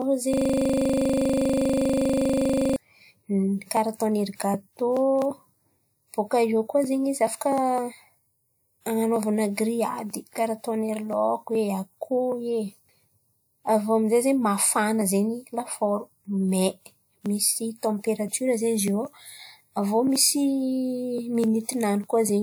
io karà ataon̈'ery gatô, bôka eo koa zen̈y izy afaka an̈anovana grillade, karà ataon̈'ery laoko e, akôho e. Avô amin'jay zen̈y mafana zen̈y lafôro, may. Misy tamperatiora zen̈y izy io ao avô misy miniote n̈any koa zen̈y